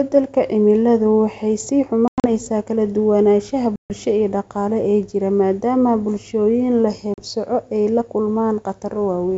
Isbeddelka cimiladu waxay sii xumaynaysaa kala duwanaanshaha bulsho iyo dhaqaale ee jira, maadaama bulshooyinka la haybsooco ay la kulmaan khataro waaweyn.